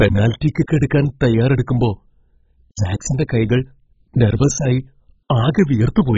Penalty kick എടുക്കാൻ തയ്യാറെടുക്കുമ്പോ ജാക്സന്റെ കൈകൾ നെർവസ് ആയി ആകെ വിയർത്തുപോയി.